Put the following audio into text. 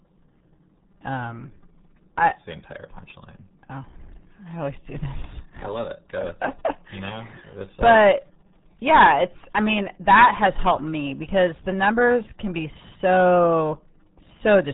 Um, that's I, the entire punchline. Oh, I always do this. I love it. Go with it. You know, like, but yeah, it's I mean, that has helped me because the numbers can be so so